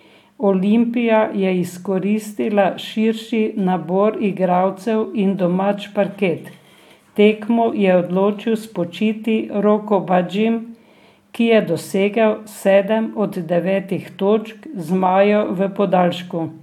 Olimpija je izkoristila širši nabor igralcev in domač parket, tekmo je odločil spočiti Roko Badžim, ki je dosegel sedem od devetih točk zmajev v podaljšku.